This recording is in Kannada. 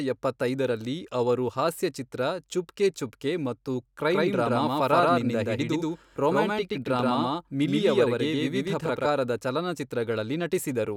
ಎಪ್ಪತ್ತೈದರಲ್ಲಿ, ಅವರು ಹಾಸ್ಯಚಿತ್ರ ಚುಪ್ಕೆ ಚುಪ್ಕೆ ಮತ್ತು ಕ್ರೈಮ್ ಡ್ರಾಮಾ ಫರಾರ್ ನಿಂದ ಹಿಡಿದು ರೋಮ್ಯಾಂಟಿಕ್ ಡ್ರಾಮಾ ,ಮಿಲಿ, ಯವರೆಗೆ ವಿವಿಧ ಪ್ರಕಾರದ ಚಲನಚಿತ್ರಗಳಲ್ಲಿ ನಟಿಸಿದರು.